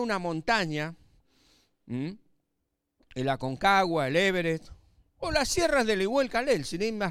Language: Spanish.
una montaña, el Aconcagua, el Everest, o las sierras del Igüel-Calel, sin ir más